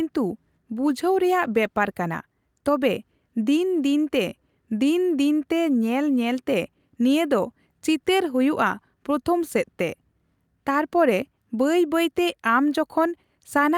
ᱠᱤᱱᱛᱩ ᱵᱩᱡᱷᱟᱹᱣ ᱨᱮᱭᱟᱜ ᱵᱮᱯᱟᱨ ᱠᱟᱱᱟ᱾ ᱛᱚᱵᱮ ᱫᱤᱱᱼᱫᱤᱱ ᱛᱮ, ᱫᱤᱱᱼᱫᱤᱱ ᱛᱮ ᱧᱮᱞᱼᱧᱮᱞ ᱛᱮ ᱱᱤᱭᱟᱹ ᱫᱚ ᱪᱤᱛᱟᱹᱨ ᱦᱩᱭᱩᱜᱼᱟ ᱯᱨᱚᱛᱷᱚᱢ ᱥᱮᱫᱚ ᱛᱮ ᱾ ᱛᱟᱨᱯᱚᱨᱮ ᱵᱟᱹᱭᱼᱵᱟᱹᱭ ᱛᱮ ᱟᱢ ᱡᱚᱠᱷᱚᱱ ᱥᱟᱱᱟᱢ